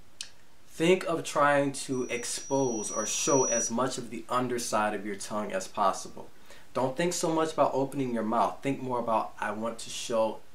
think of trying to expose or show as much of the underside of your tongue as possible. Don't think so much about opening your mouth. Think more about, I want to show